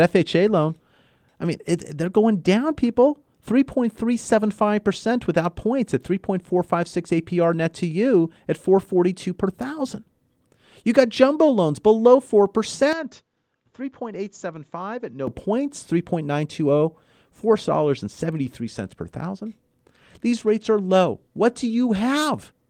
FHA loan, I mean, it, they're going down, people. 3.375% without points at 3.456 APR net to you at 442 per thousand. You got jumbo loans below 4%, 3.875 at no points, 3.920, $4.73 per thousand. These rates are low. What do you have?